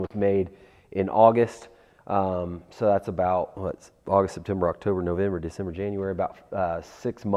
was made in August, um, so that's about what's August, September, October, November, December, January, about uh, six